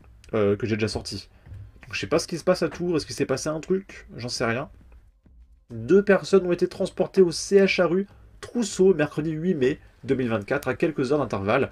euh, que j'ai déjà sorties. Je je sais pas ce qui se passe à Tours, est-ce qu'il s'est passé un truc J'en sais rien. Deux personnes ont été transportées au CHRU Trousseau, mercredi 8 mai 2024, à quelques heures d'intervalle,